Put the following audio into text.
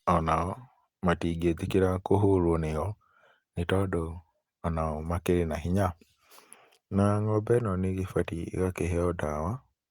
onao matingĩtĩkĩra kũhũrwo niyo, nĩ tondũ onao makĩrĩ na hinya. Na ng'ombe ĩno nĩ ĩgĩbatiĩ ĩgakĩheo ndawa,